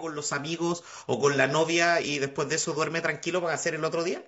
con los amigos o con la novia y después de eso duerme tranquilo para hacer el otro día.